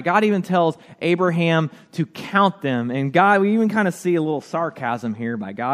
God even tells Abraham to count them. And God, we even kind of see a little sarcasm here by God.